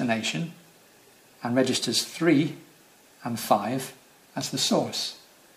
destination and registers 3 and 5 as the source.